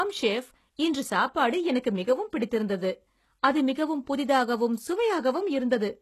ஆம், செஃப், இன்று சாப்பாடு எனக்கு மிகவும் பிடித்திருந்தது. அது மிகவும் புதிதாகவும் சுவையாகவும் இருந்தது.